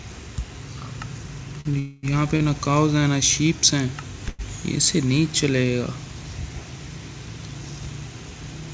यहाँ पे ना काउज हैं ना शीप्स हैं ये से नहीं चलेगा